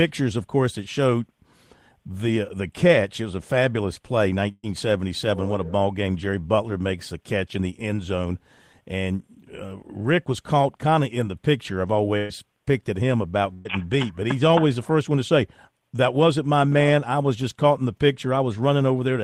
pictures, of course, that showed the uh, the catch. It was a fabulous play, 1977. Oh, what yeah. a ball game! Jerry Butler makes the catch in the end zone and uh, Rick was caught kind of in the picture. I've always picked at him about getting beat, but he's always the first one to say, that wasn't my man. I was just caught in the picture. I was running over there to